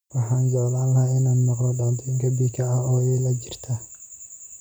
Waxaan jeclaan lahaa inaan maqlo dhacdo pika ah oo ila jirta